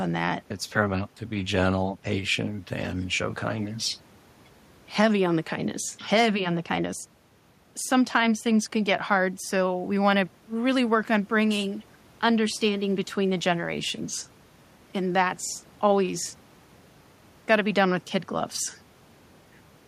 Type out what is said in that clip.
on that. It's paramount to be gentle, patient, and show kindness. Heavy on the kindness, heavy on the kindness. Sometimes things can get hard. So we want to really work on bringing understanding between the generations. And that's always got to be done with kid gloves.